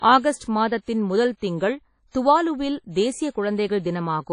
August மாதத்தின் முதல் திங்கள் துவாலுவில் தேசிய குழந்தைகள் தினமாகும்.